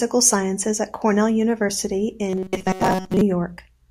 Physical Sciences at Cornell University in Ithaca, New York.